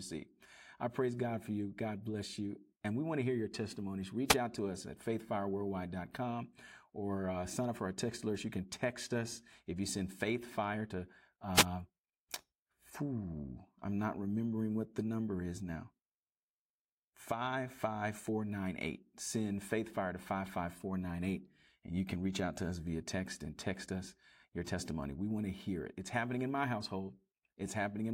receive. I praise God for you. God bless you. And we want to hear your testimonies. Reach out to us at faithfireworldwide.com or uh, sign up for our text alerts. You can text us if you send faithfire to uh, I'm not remembering what the number is now. 55498. Send Faithfire to 55498 and you can reach out to us via text and text us your testimony. We want to hear it. It's happening in my household. It's happening in